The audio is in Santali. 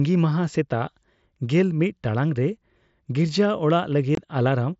ᱥᱤᱸᱜᱤ ᱢᱟᱦᱟ ᱥᱮᱛᱟᱜ ᱜᱮᱞ ᱢᱤᱫ ᱴᱟᱲᱟᱝ ᱨᱮ ᱜᱤᱨᱡᱟᱹᱚᱲᱟᱜ ᱞᱟᱹᱜᱤᱫ ᱮᱞᱟᱨᱢ